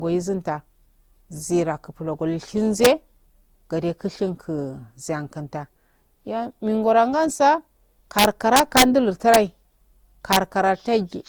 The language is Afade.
miboyi zinta zira gblo gol shinse gade kushinku ziyan kuntu min goran gasa kar kar kandulum tarai karkara tanji